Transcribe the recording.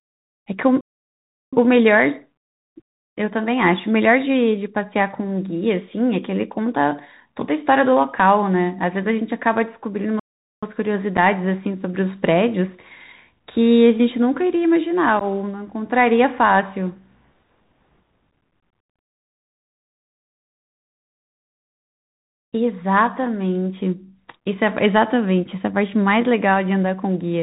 é que o, o melhor, eu também acho, o melhor de, de passear com um guia, assim, é que ele conta toda a história do local, né? Às vezes a gente acaba descobrindo umas curiosidades, assim, sobre os prédios que a gente nunca iria imaginar ou não encontraria fácil. Exatamente. Isso é exatamente essa é a parte mais legal de andar com guia.